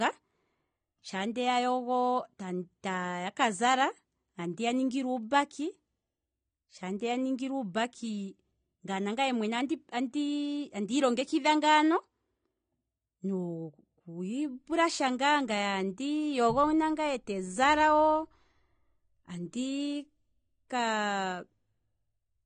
shaa ndeya yogo taya ka zala, shaa ndeya ningile uumbaki, nagye nangaye mwene andi ilongekidha ngaano, nokwii brush ngaano, andi iyogo nangaye te zala wo, andika,